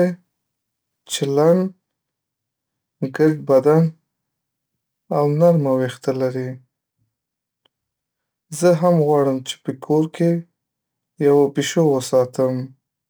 چې لنډ، ګرد بدن او نرمه ویښته لري